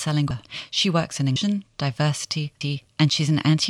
best-selling author. She works in inclusion, diversity, equity, and she's an